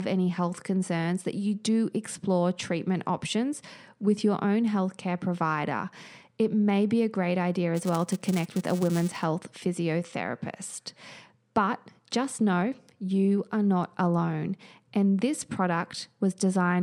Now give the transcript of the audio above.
any health concerns that you do explore treatment options with your own healthcare provider it may be a great idea as well to connect with a women's health physiotherapist. But just know you are not alone. And this product was designed